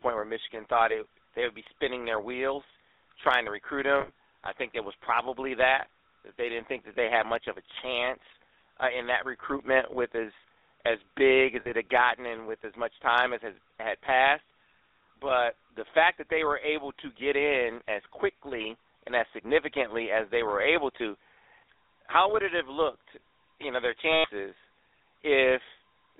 point where Michigan thought it, they would be spinning their wheels trying to recruit him. I think it was probably that that they didn't think that they had much of a chance uh, in that recruitment with as as big as had gotten and with as much time as has had passed. But the fact that they were able to get in as quickly and as significantly as they were able to, how would it have looked, you know, their chances if